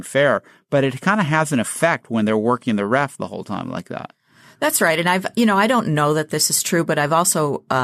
fair," but it kind of has an effect when they're working the ref the whole time like that. That's right. And I've, you know, I don't know that this is true, but I've also,